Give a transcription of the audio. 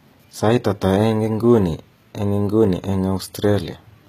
saitata eng inguni en inguni en australia